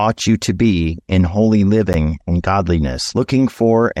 ought you to be in holy living and godliness, looking for